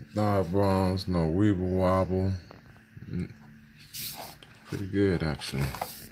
no bombs, no weeble wobble. Mm. Pretty good, actually.